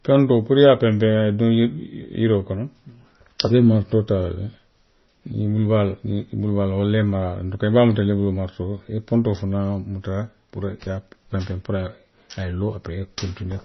Powentoo puru ye a penpeŋ a ye duŋ yi, yiroo kono. i be maaritoo taa la le, niŋ i bulu baa loŋ, i bulu baa, walla maraa antukaa i be a muta la le, maaritoo, i ye powentoo fanaŋ muta, puru i ye, ka a penpeŋ, puru a ye muta, a ye loo, aperee i ye kontinuyee